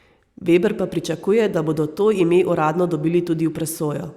Veber pa pričakuje, da bodo to ime uradno dobili tudi v presojo.